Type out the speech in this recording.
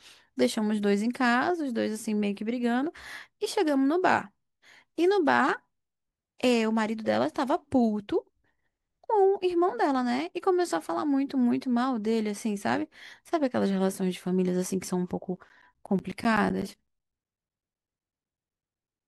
Deixamos os dois em casa, os dois assim meio que brigando, e chegamos no bar. E no bar, é o marido dela estava puto com o irmão dela, né? E começou a falar muito, muito mal dele, assim, sabe? Sabe aquelas relações de famílias assim que são um pouco complicadas?